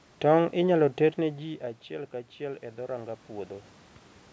Tong' inyalo ter ne ji achiel kachiel e dho ranga puodho.